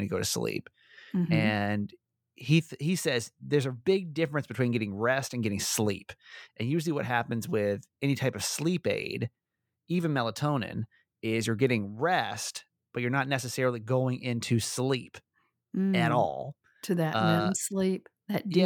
to go to sleep, mm-hmm. and he th- he says there's a big difference between getting rest and getting sleep. And usually, what happens with any type of sleep aid, even melatonin, is you're getting rest, but you're not necessarily going into sleep mm. at all. To that uh, REM sleep, that deep